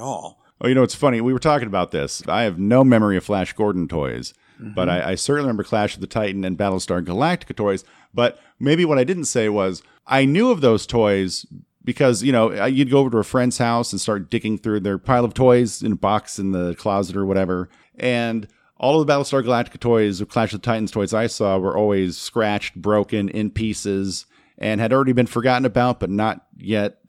all. Oh, you know, it's funny. We were talking about this. I have no memory of Flash Gordon toys, mm-hmm. but I, I, certainly remember Clash of the Titan and Battlestar Galactica toys. But maybe what I didn't say was I knew of those toys because, you know, you'd go over to a friend's house and start digging through their pile of toys in a box in the closet or whatever. And all of the Battlestar Galactica toys or Clash of the Titans toys I saw were always scratched, broken, in pieces, and had already been forgotten about, but not yet